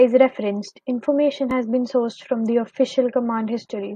referenced, information has been sourced from the official command histories.